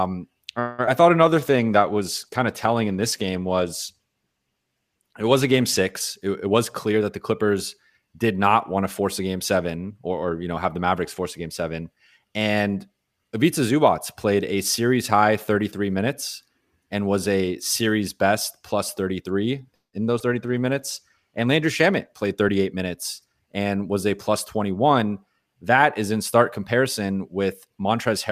Um, I thought another thing that was kind of telling in this game was it was a game six. It, it was clear that the Clippers did not want to force a game seven or, or, you know, have the Mavericks force a game seven. And Ivica Zubac played a series high 33 minutes and was a series best plus 33 in those 33 minutes. And Landry Shamet played 38 minutes and was a plus 21. That is in stark comparison with Montrez